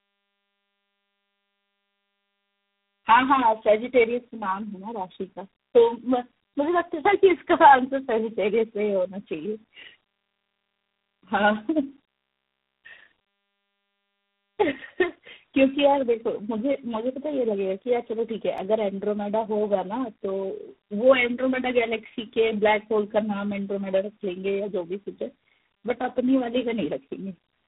हाँ हाँ सेजिटेरियस नाम है ना राशि का तो म, मुझे लगता है कि इसका आंसर सेजिटेरियस नहीं होना चाहिए हाँ क्योंकि यार देखो मुझे मुझे पता है ये लगेगा कि यार चलो ठीक है अगर एंड्रोमेडा होगा ना तो वो एंड्रोमेडा गैलेक्सी के ब्लैक होल का नाम एंड्रोमेडा रख लेंगे या जो भी कुछ है बट अपनी वाली का नहीं रखेंगे